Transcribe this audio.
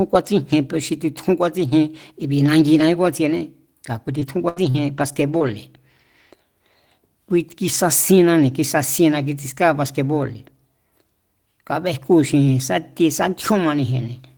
kúátsíjien xi titjun kúátsíjien i̱bi̱ nanginabí kúátsiené. Nga kui titjún kúátsíjien baskebóo̱lne̱, kui kisasiennane̱, kisasienna kitsískáa baskebóo̱l, kábéjkúji̱n xingi̱ji̱n sá tie sá tjíón manije̱n